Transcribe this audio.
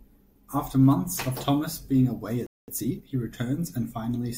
After months of Thomas being away at sea, he returns and finally